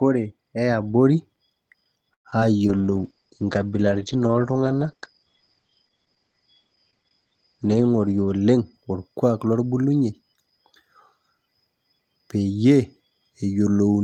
eabori ayiolou nkabilaitin oltunganak neingori oleng orkuak lorbulunye peyie eyiolouni